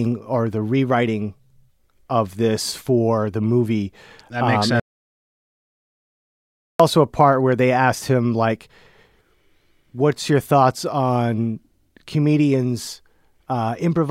or the rewriting of this for the movie. That makes um, sense. also a part where they asked him like, "What's your thoughts on comedians uh, improvising